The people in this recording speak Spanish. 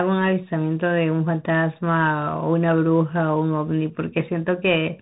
hago un avistamiento de un fantasma o una bruja o un ovni, porque siento que